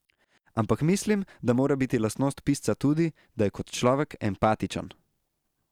Ampak mislim, da mora biti lastnost pisca tudi, da je kot človek empatičen.